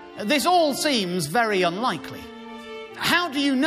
this all seems very unlikely. How do you